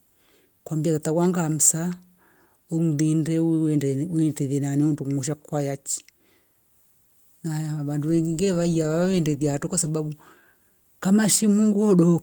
kwambe tawanga imnidinde uwendele uitikinane undungusha kwa yatchi, na vandu wengeiye waiya wandega tu kwasababu kama shi nungu hudoka